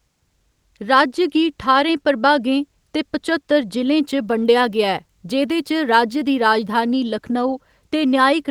राज्य गी ठारें प्रभागें ते पच्चतर जि'लें च बंडेआ गेआ ऐ, जेह्‌‌‌दे च राज्य दी राजधानी लखनऊ ते न्यायिक